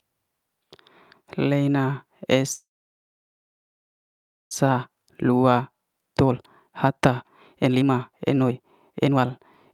Lei'na, esa, lu'wa, tol, hata, en lima, e'noi, en'wal,